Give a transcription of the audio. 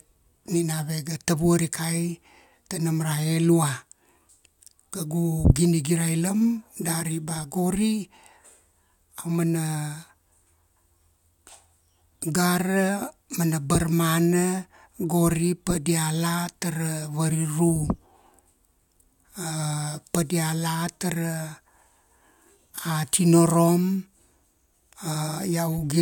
nina ave ga tavua rikai ta nam rae lua, kaugu ginigira ailam dari ba gori, a mana gara, mana barmana gori pa dia la ta ra variru, pa dia la ta ra atinorom, iau